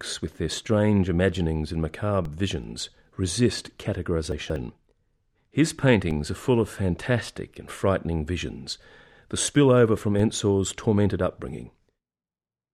with their strange imaginings and macabre visions, resist categorization. His paintings are full of fantastic and frightening visions, the spillover from Ensor's tormented upbringing.